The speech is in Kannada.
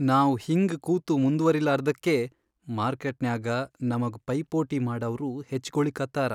ನಾವ್ ಹಿಂಗ್ ಕೂತು ಮುಂದ್ವರಿಲಾರ್ದಕ್ಕೇ ಮಾರ್ಕೆಟ್ನ್ಯಾಗ ನಮಗ್ ಪೈಪೋಟಿ ಮಾಡವ್ರು ಹೆಚ್ಗೊಳಿಕತ್ತಾರ.